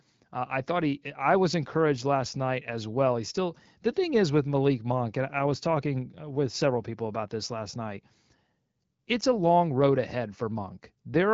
Uh, I thought he, I was encouraged last night as well. He still, the thing is with Malik Monk, and I was talking uh, with several people about this last night. It's a long road ahead for Monk. There